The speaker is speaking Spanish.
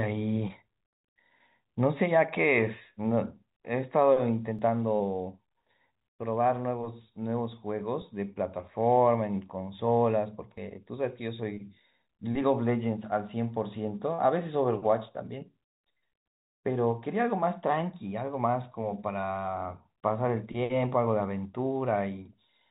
ahí. No sé ya qué es. No, he estado intentando probar nuevos, nuevos juegos de plataforma, en consolas, porque tú sabes que yo soy League of Legends al 100%. a veces Overwatch también, pero quería algo más tranqui, algo más como para pasar el tiempo, algo de aventura, y